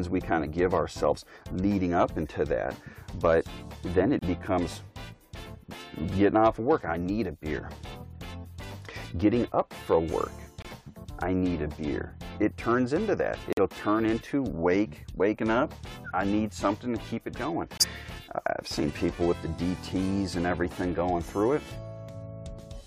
we kind of give ourselves leading up into that. But then it becomes getting off work, I need a beer. Getting up for work, I need a beer. It turns into that. It'll turn into wake, waking up. I need something to keep it going. I've seen people with the DTs and everything going through it.